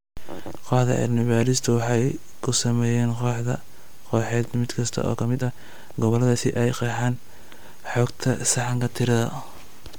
Kooxda cilmi-baadhistu waxay ku sameeyeen koox-kooxeed mid kasta oo ka mid ah gobollada si ay u qeexaan xogta sahanka tirada.